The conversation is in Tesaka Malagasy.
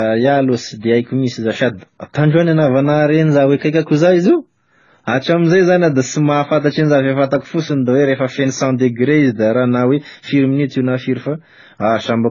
aloa sy de haiko minsy za sady tandroany ena vo nahare aniza kaiky akoiza izy io atramizay zany aho da sy mahafantatry aniza fa e fantako fosiny da hoe rehefa feno cent degre izy da ra na hoe firy minitry na firy fa ah sambako